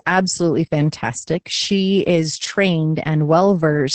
absolutely fantastic. She is trained and well versed